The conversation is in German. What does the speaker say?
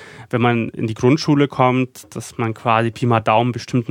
wenn man in die Grundschule kommt, dass man quasi Pi mal Daumen bestimmten